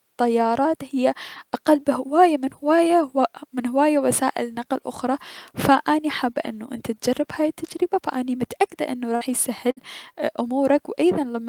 الطيارات هي اقل بهواية من هواي من هواي وسائل نقل اخرى، فاني حابة انو انت تجرب هذي التجربة فاني متأكدة انو راح يسهل امورك و ايضا لمن